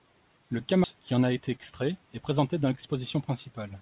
Le Camarasaurus qui en a été extrait est présenté dans l'exposition principale.